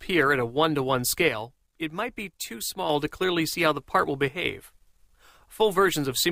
appear at a 1 to 1 scale, it might be too small to clearly see how the part will behave. Full versions of